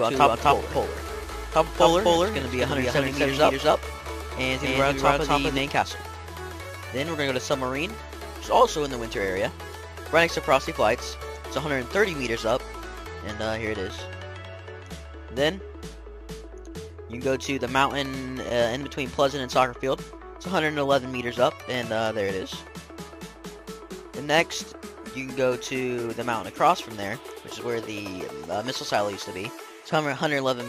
into on uh, top of Polar. Top of Polar, it's going to be 170 meters up. And it's going to be right on top of the main castle. Then we're going to go to Submarine, which is also in the winter area right next to Frosty Flights. It's 130 meters up, and uh, here it is. Then, you can go to the mountain uh, in between Pleasant and Soccer Field. It's 111 meters up, and uh, there it is. The next, you can go to the mountain across from there, which is where the uh, missile silo used to be. It's 111